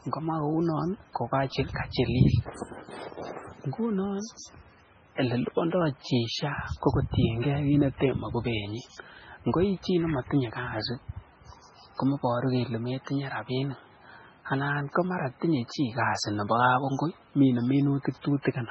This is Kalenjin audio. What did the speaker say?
ngomwa kounon kogachilil. Ngunon ole lipando chi SHA kotienge ole ten mogubenyin. Ngo ii chi nematindoi kasit, komoboru kole metinye rabinik, anan ko mara tinye chi kasi nebo kabungui, mine minutik tutikin anan